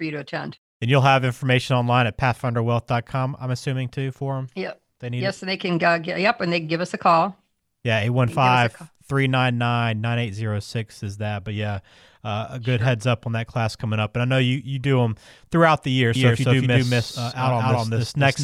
you to attend. And you'll have information online at pathfinderwealth.com, I'm assuming, too, for them. Yep. They need yes, it. and they can uh, get, yep, and they can give us a call. Yeah, 815 399 9806 is that. But yeah, uh, a good sure. heads up on that class coming up. And I know you, you do them throughout the year. So if you do miss uh, out on this this next